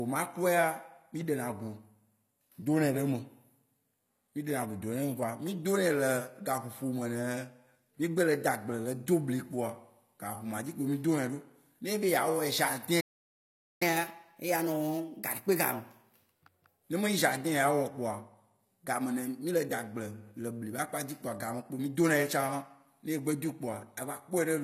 Gboma kua ya, mí ɖe na gu do nae ɖe eme. Mí ɖe na gu do nae ɖe eme vɔa, mí do nae le gaƒoƒo yi me ne mí gbe le da agble le do bli kpoa, ga ƒoƒo ma dzi kpo mí do nae ɖo. Ne enye be yea wɔe jardin yea, ye anɔ wɔm gaɖe 'kpe game. Ne me nyi jardin yeawɔ oo kpoa, gayime ne mí le da agble le ebli be akpa dzi kpoa, gaame kpo mí do na yetsã ye má Ne egbe dui kpoa, ava kpɔe ɖe